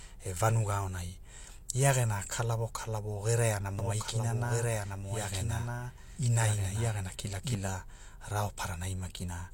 e vanuga aonai, ia gena kala- wo kalawo gereana mo ai kinana, ai gena kilakila raoparani makina